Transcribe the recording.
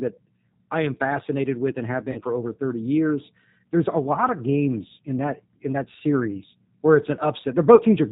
that I am fascinated with and have been for over 30 years. There's a lot of games in that in that series where it's an upset. They're both teams are